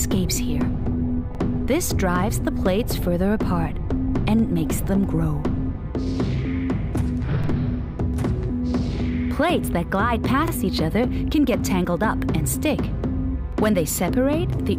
escapes here. This drives the plates further apart and makes them grow. Plates that glide past each other can get tangled up and stick. When they separate, the